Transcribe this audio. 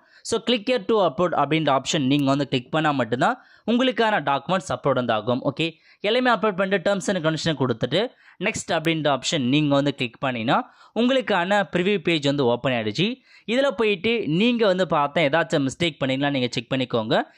so கேர் to upload அப்படின்ற option நீங்கள் வந்து கிளிக் பண்ணால் மட்டும்தான் உங்களுக்கான டாக்குமெண்ட்ஸ் அப்லோட் வந்து ஆகும் ஓகே எல்லாமே அப்லோட் பண்ணிட்டு டேர்ம்ஸ் அண்ட் கண்டிஷன் கொடுத்துட்டு நெக்ஸ்ட் அப்படின்ற ஆப்ஷன் நீங்கள் வந்து கிளிக் பண்ணினா உங்களுக்கான ப்ரிவியூ பேஜ் வந்து ஓப்பன் ஆகிடுச்சு இதில் போயிட்டு நீங்கள் வந்து பார்த்தேன் ஏதாச்சும் மிஸ்டேக் பண்ணிங்களா நீங்கள் செக் பண்ணிக்கோங்க